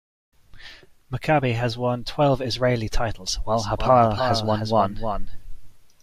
Maccabi has won twelve Israeli titles, while Hapoel has won one.